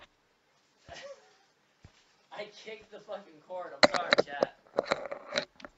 I kicked the fucking cord.